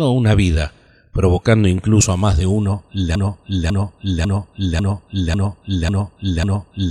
una vida, provocando incluso a más de uno la